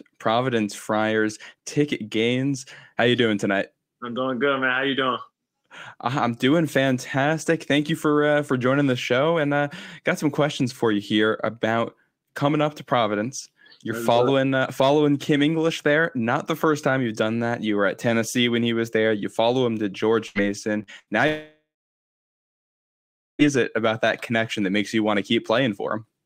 Providence Friars, Ticket Gaines. How you doing tonight? I'm doing good, man. How you doing? I'm doing fantastic. Thank you for uh, for joining the show, and uh, got some questions for you here about coming up to Providence you're following uh, following Kim English there. Not the first time you've done that. You were at Tennessee when he was there. You follow him to George Mason. Now is it about that connection that makes you want to keep playing for him?